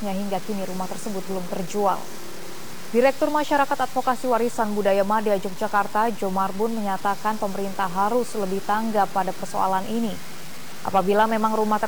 hingga kini rumah tersebut belum terjual. Direktur Masyarakat Advokasi Warisan Budaya Madya Yogyakarta, Jo Marbun, menyatakan pemerintah harus lebih tanggap pada persoalan ini. Apabila memang rumah